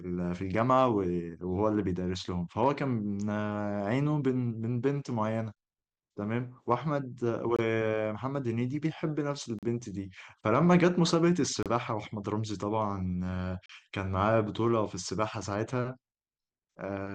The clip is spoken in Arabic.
ال- في الجامعه و- وهو اللي بيدرس لهم فهو كان آه، عينه بين بين بنت معينه تمام واحمد ومحمد هنيدي بيحب نفس البنت دي فلما جت مسابقه السباحه واحمد رمزي طبعا آه، كان معاه بطوله في السباحه ساعتها